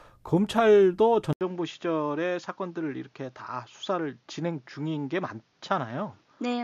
검찰도 전 정부 시절에 사건들을 이렇게 다 수사를 진행 중인 게 많잖아요. 네,